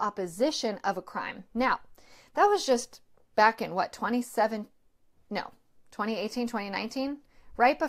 opposition of a crime. Now, that was just back in what 2017 no, 2018, 2019 right